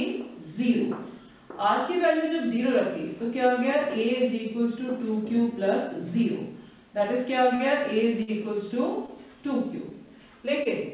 zero R की value जब zero रखी तो क्या हो गया A is equal to two Q plus zero that is क्या हो गया A is equal to two Q लेकिन